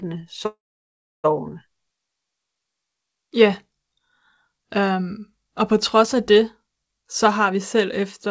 sovende. Ja. Um, og på trods af det, så har vi selv efter